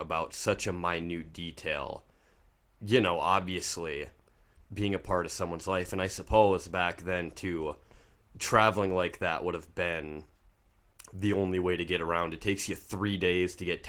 about such a minute detail. You know, obviously, being a part of someone's life, and I suppose back then, too, traveling like that would have been the only way to get around. It takes you three days to get